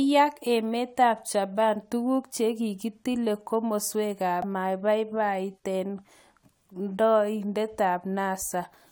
Koiyak emetap Japan tuguuk che kitilile komaswekap amaipaipaitkandoikap NASA